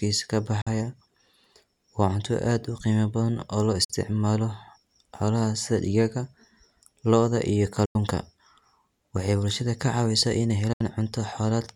kabaxaya waa cunta aad uqeyma badhan oo looisticmalo xoolaha sidha digaaga loodha iyo kaluunka. Waxey bulshada lacaawica cunto xoolad